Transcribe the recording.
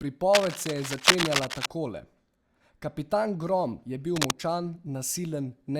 Pripoved se je začenjala takole: "Kapitan Grom je bil močan, nasilen,